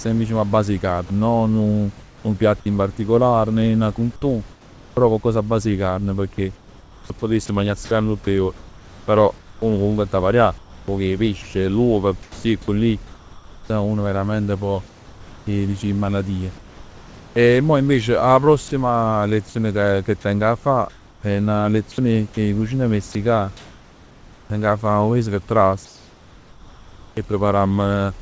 semp a base 'e carne. No nu piatt in particolar, nè 'na cultur, però coccos a base e carne pecchè si putess magnass carne tutt 'e juorn. Però uno comunque adda varià, nu poc 'e pesc, cu l'uovo, accussì, accullì. Sennò uno veramente rischia 'e malatie. E mo invece 'a prossima lezione che teng 'a fa è 'na lezione 'e cucina messicana. Teng 'a fa 'o mese che trase. Che preparmm